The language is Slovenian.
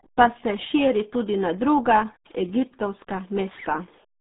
pa se širi tudi na druga egiptovska mesta.